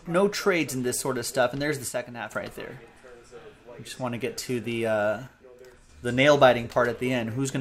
no trades in this sort of stuff, and there's the second half right there. I just want to get to the uh, the nail biting part at the end. Who's going